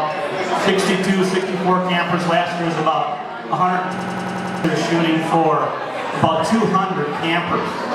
62, 64 campers. Last year was about 120 They're shooting for about 200 campers.